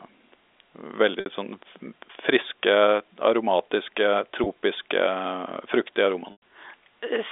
veldig sånn friske, aromatiske, tropiske, fruktige aromaene.